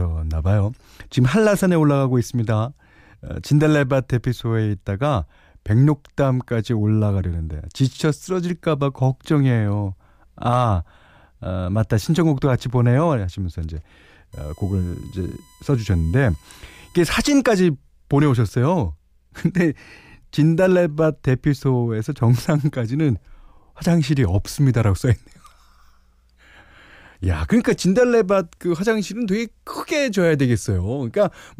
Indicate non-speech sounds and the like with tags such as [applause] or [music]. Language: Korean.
가셨나 봐요. 지금 한라산에 올라가고 있습니다. 어, 진달래밭 대피소에 있다가 백록담까지 올라가려는데 지쳐 쓰러질까봐 걱정이에요. 아, 어, 맞다. 신청곡도 같이 보내요. 하시면서 이제 어, 곡을 이제 써주셨는데 이게 사진까지 보내오셨어요. [laughs] 근데 진달래밭 대피소에서 정상까지는 화장실이 없습니다라고 써있네요. 야, 그러니까 진달래밭 그 화장실은 되게 크게 줘야 되겠어요. 그러니까